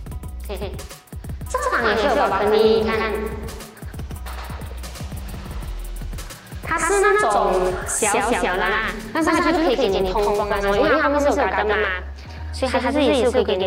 可以，这个房也是有宝客厅，你看。它是那种小小的啦，但是它就是可以给你通风啊什么，因为它后面是有 garden 嘛，所以它就是也是可以给